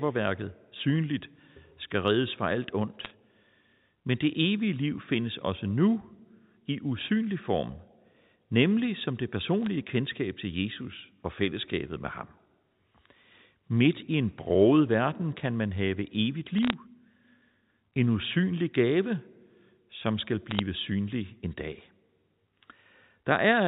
skaberværket synligt skal reddes fra alt ondt. Men det evige liv findes også nu i usynlig form, nemlig som det personlige kendskab til Jesus og fællesskabet med ham. Midt i en broget verden kan man have evigt liv, en usynlig gave, som skal blive synlig en dag. Der er